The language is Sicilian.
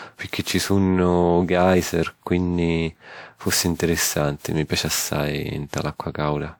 pirchì ci sunnu geyser quinni fussi ntirissanti. Mi piaci assài èssiri nta l'acqua càuda.